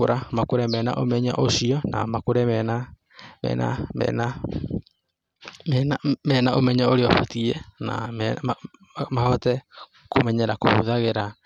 makũre mena ũmenyo ũcio na makũre mena mena mena mena mena ũmenyo urĩa ũbatie na me na mahote kũmenyera kũhũthagira